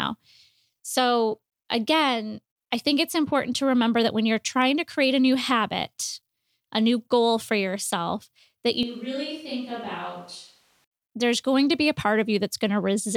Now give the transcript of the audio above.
now. So, again, I think it's important to remember that when you're trying to create a new habit, a new goal for yourself, that you really think about there's going to be a part of you that's going to